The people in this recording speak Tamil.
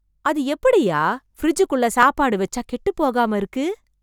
அது எப்படியா , பிரிட்ஜ் குள்ள சாப்பாடு வச்சா , கெட்டுப் போகாம இருக்கு